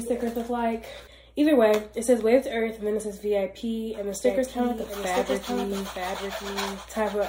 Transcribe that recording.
stickers look like. Either way, it says Wave to Earth and then it says VIP and the sticker's kind of like a fabricy type of,